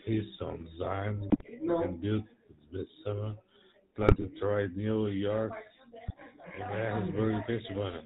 He soon designed and built Bessemer plants in Troy, New York, and Harrisburg, Pennsylvania.